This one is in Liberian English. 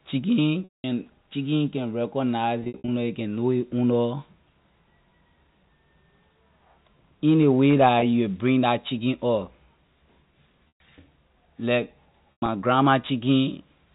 chicken can chicken can recognize a owner a can know a owner in ley way that you will bring la chicken up like my grandma chicken